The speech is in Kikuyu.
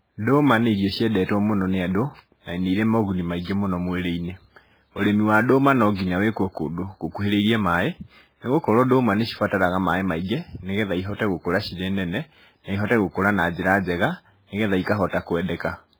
Ndũma nĩ irio ciendetwo mũno nĩ andũ, na nĩ irĩ moguni maingĩ mũno mwĩrĩ-inĩ. Ũrĩmi wa ndũma nonginya wĩkwo kũndũ gũkuhĩrĩirie maĩ, nĩ gũkorwo ndũma nĩcibataraga maĩ maingĩ, nĩgetha ihote gũkũra cirĩ nene, na ihote gũkũra na njĩra njega, nĩgetha ikahota kwendeka